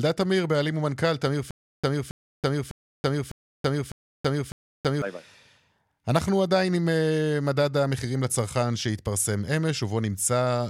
אלדד תמיר, בעלים ומנכ"ל, תמיר ביי ביי. אנחנו עדיין עם אה, מדד המחירים לצרכן שהתפרסם אמש, ובו נמצא